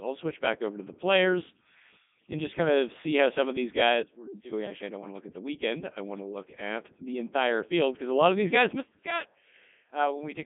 I'll switch back over to the players and just kind of see how some of these guys were doing. Actually, I don't want to look at the weekend. I want to look at the entire field because a lot of these guys missed the cut. Uh, when we take